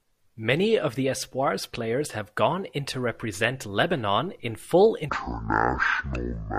Many of the Espoirs players have gone into represent Lebanon in full international